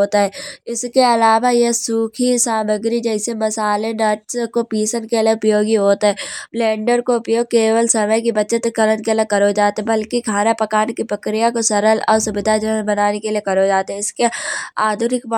होत है। इसके अलावा यह सूखी सामग्री जैसे मसाले नट्स को पीसन के लिये उपयोगी होत है। ब्लेंडर को उपयोग केवल समय की बचत करण के लये करो जात है। बल्कि खाना पचान की प्रक्रिया को सरल और सुविधाजनक बनान के लये करो जात है। इसके आधुनिक